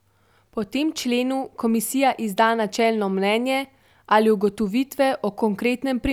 Po tem členu komisija izda načelno mnenje ali ugotovitve o konkretnem